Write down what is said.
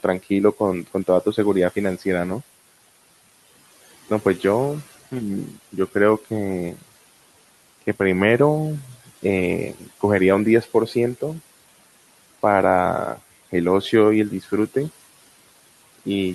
tranquilo con, con toda tu seguridad financiera, ¿no? No, pues yo, hmm, yo creo que, que primero eh, cogería un 10% para el ocio y el disfrute. Y